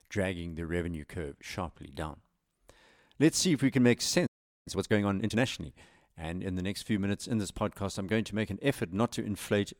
dragging the revenue curve sharply down. Let's see if we can make sense of what's going on internationally. And in the next few minutes in this podcast, I'm going to make an effort not to inflate